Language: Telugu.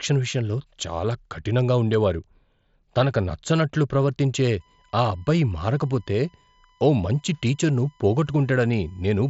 విషయంలో చాలా కఠినంగా ఉండేవారు. తనకు నచ్చినట్లు ప్రవర్తించే ఆ అబ్బాయి మారకపోతే ఓ మంచి టీచర్ను పోగొట్టుకుంటాడని నేను